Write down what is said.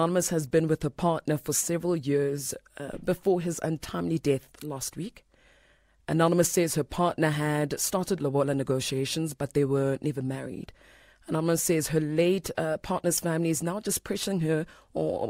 Anonymous has been with her partner for several years uh, before his untimely death last week. Anonymous says her partner had started Lobola negotiations, but they were never married. Anonymous says her late uh, partner's family is now just pressuring her or